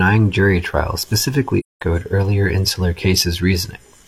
denying jury trial specifically echoed earlier Insular Cases reasoning.